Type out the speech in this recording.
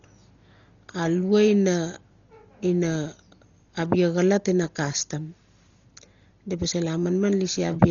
alua ina ina abua xolot ina kastam di ba se la manman lisi abiaa